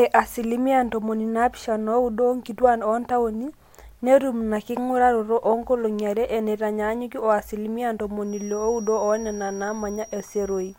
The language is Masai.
asilimia ntomoni naapishana ooudo oonkituaak oontaoni netum inaking'uraroto oonkolong'i are eneitanyanyuki o asilimia ntomoni ile ooudo oonena naamanya iseroi